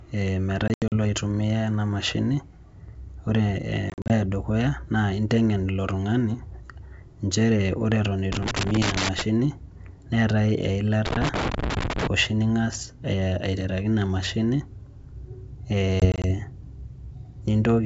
metayiolo aitumia ena mashini. Ore ebaye edukuya naa inteng'en ilo tung'ani nchere ore eton eitu intumia ina mashini neetai eilata oshi ning'as aiteraki ina mashini nintoki